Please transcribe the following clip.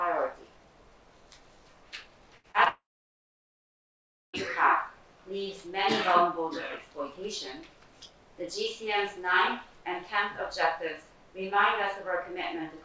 priority. As impact leaves many vulnerable to exploitation, the GCM's ninth and tenth objectives remind us of our commitment to